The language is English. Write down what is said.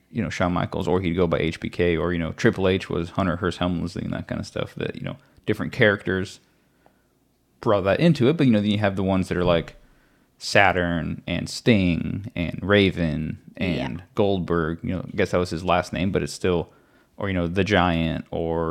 you know Shawn Michaels, or he'd go by HBK, or you know Triple H was Hunter Hearst Helmsley and that kind of stuff. That you know different characters brought that into it, but you know then you have the ones that are like Saturn and Sting and Raven and yeah. Goldberg. You know, I guess that was his last name, but it's still, or you know the Giant or